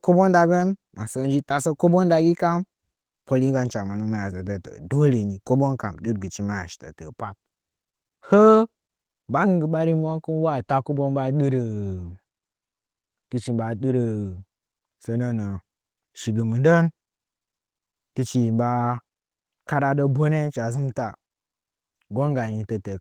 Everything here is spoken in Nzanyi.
kobo ndagɚn masɚtɚ tasɚ kobo nda gɨ kam poligɚn hɨcha moni maya sɚtɚtɚ’ɚ dole ni kobon kam dɨrgɨchi maya shitetɚ’ɚ hɚɚj mbagɨ ɓarin monkin wa ta kobo ɗɨrɚ tɨchi mba dɨrɚ sɚnɚnɚ’ɚ shigɨ mɨndɚ tɨch mba karada bonen cha zɨmta gonga ni tɚtɚɚ